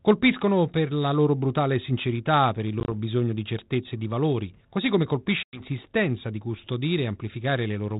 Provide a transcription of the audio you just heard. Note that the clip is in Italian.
Colpiscono per la loro brutale sincerità, per il loro bisogno di certezze e di valori, così come colpisce l'insistenza di custodire e amplificare le loro